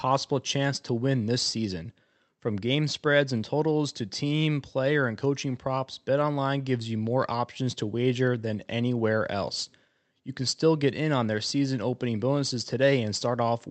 possible chance to win this season. From game spreads and totals to team, player, and coaching props, BetOnline gives you more options to wager than anywhere else. You can still get in on their season opening bonuses today and start off